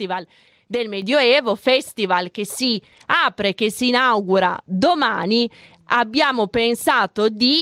del Medioevo, festival che si apre, che si inaugura domani. Abbiamo pensato di